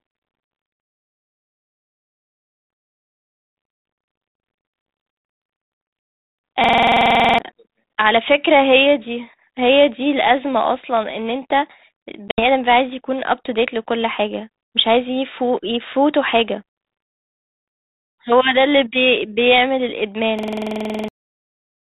على فكرة هي دي، هي دي الأزمة أصلًا إن أنت البني آدم بيبقى عايز يكون up to date لكل حاجة، مش عايز يفو يفوته حاجة، هو ده اللي بي بيعمل الإدمان